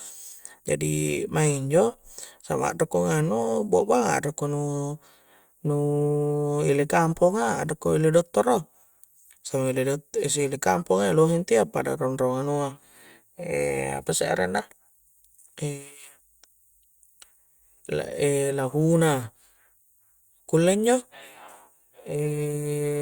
jadi maing injo samang arakko nganu bua-buangang arakko nu-nu ile kamponga arakko ile dottoro samang ile dot-samang ile kamponga iya lohe intia pada raung-raung anua apasse arenna lahuna kule injo